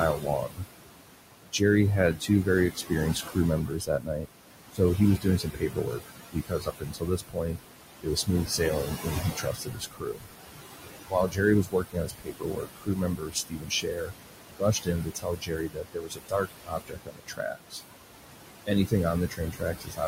long. Jerry had two very experienced crew members that night, so he was doing some paperwork because up until this point, it was smooth sailing and he trusted his crew. While Jerry was working on his paperwork, crew member Stephen Scher rushed in to tell Jerry that there was a dark object on the tracks. Anything on the train tracks is